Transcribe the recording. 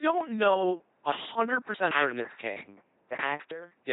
don't know hundred percent certain it's Kang. The actor, yeah,